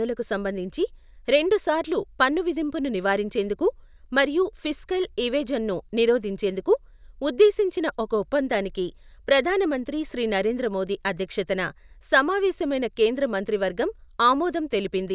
పన్నులకు సంబంధించి రెండు సార్లు పన్ను విధింపును నివారించేందుకు, మరియు ఫిస్కల్ ఇవేఝన్ ను నిరోధించేందుకు, ఉద్దేశించిన ఒక ఒప్పందానికి ప్రధాన మంత్రి శ్రీ నరేంద్ర మోదీ అధ్యక్షతన సమావేశమైన కేంద్ర మంత్రివర్గం ఆమోదం తెలిపింది.